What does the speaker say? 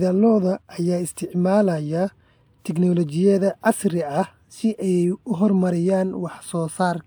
lo'da ayaa isticmaalaya tignoolajiyada casriga ah si ay u horumariyaan wax soo saarka.